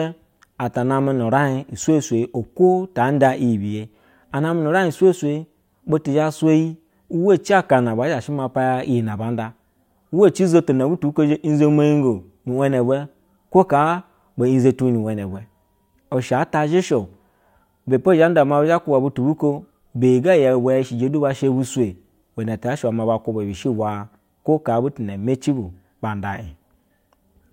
ata namɛ nu uraij isweswee okwo ta nda iyi ibiye. Aname nuuiraj isweswɛ butu zhaswa iyi uvwa ici akana baa zaa she mapa ya iyi ne baa nsa, uwa ci uzoto na butu bu ko zhe ijzo meyingo ni wene bwe usha ata zhe shɛ o. Ibɛ po zhe nda iwɛ maa be zhe kwuba butu bu ko, beyi ya ƴu bwɛ yɛ ishije du ba sha busure. Iwɛŋ ti yaa she iwe maa ba kwuba bishi bwa kwo butu na meci bu ba ndo ij.